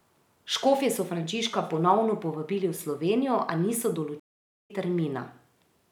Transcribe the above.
Škofje so Frančiška ponovno povabili v Slovenijo, a niso določili termina.